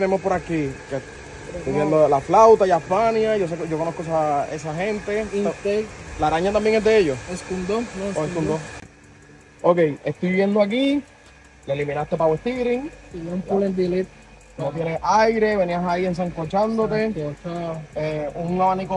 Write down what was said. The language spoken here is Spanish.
tenemos por aquí? la flauta, Yafania. yo, sé, yo conozco esa, esa gente. Intel. ¿La araña también es de ellos? No, es oh, Ok, estoy viendo aquí, le eliminaste Power Steering. Y un Pull and Delete no tienes aire, venías ahí ensancochándote. Eh, un abanico,